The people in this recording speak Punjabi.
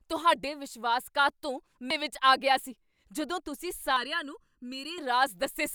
ਤੁਹਾਡੇ ਵਿਸ਼ਵਾਸਘਾਤ ਤੋਂ ਮੈਂ ਵਿੱਚ ਆ ਗਿਆ ਸੀ, ਜਦੋਂ ਤੁਸੀਂ ਸਾਰਿਆਂ ਨੂੰ ਮੇਰੇ ਰਾਜ਼ ਦੱਸੇ ਸਨ।